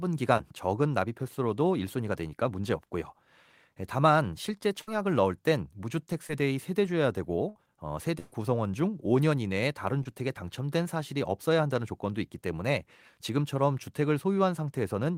기간 적은 납입 횟수로도 1순위가 되니까 문제없고요. 예, 다만 실제 청약을 넣을 땐 무주택 세대의 세대주여야 되고 어, 세대 구성원 중 5년 이내에 다른 주택에 당첨된 사실이 없어야 한다는 조건도 있기 때문에 지금처럼 주택을 소유한 상태에서는